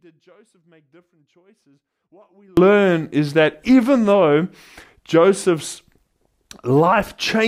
learn is that even though Joseph's life changed